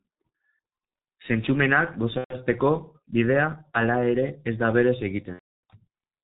Zentzumenak gozarazteko bidea, halere, ez da berez egiten.